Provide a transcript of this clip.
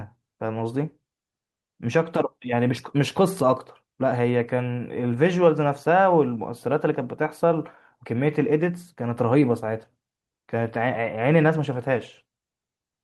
فاهم قصدي مش اكتر يعني مش مش قصة اكتر لا هي كان الفيجوالز نفسها والمؤثرات اللي كانت بتحصل وكمية الايديتس كانت رهيبة ساعتها كانت عي- عين الناس ما شافتهاش